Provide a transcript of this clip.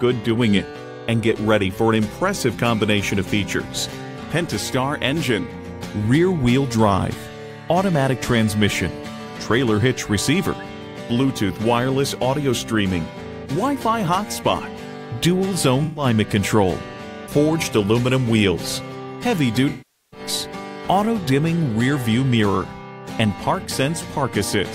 good doing it. And get ready for an impressive combination of features. Pentastar engine, rear wheel drive, automatic transmission, trailer hitch receiver, Bluetooth wireless audio streaming, Wi-Fi hotspot, dual zone climate control, forged aluminum wheels, heavy duty shocks, auto dimming rear view mirror, and ParkSense Park Assist.